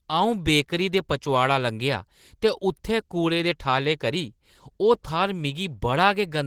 अऊं बेकरी दे पचोआड़ा लंघेआ ते उत्थै कूड़े दे ठालें करी ओह् थाह्‌र मिगी बड़ा गै